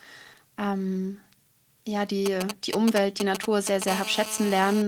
ähm, ja, die, die Umwelt, die Natur sehr, sehr hab schätzen lernen.